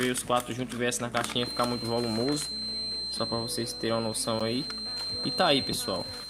ver os quatro juntos viesse na caixinha ficar muito volumoso. Só para vocês terem uma noção aí. E tá aí, pessoal.